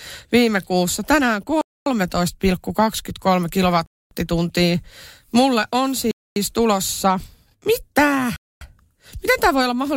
viime kuussa. Tänään 13,23 kilowattituntia. Mulle on siis tulossa... Mitä? Miten tämä voi olla mahdollista? Siis